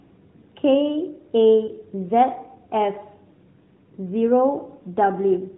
K A Z F zero W